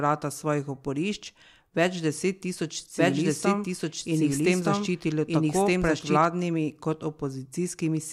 vrata svojih oporišč več deset tisoč civilistom in jih s tem zaščitili tako pred vladnimi kot opozicijskimi